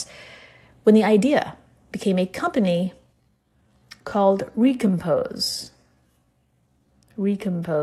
when the idea became a company called Recompose. Recompose.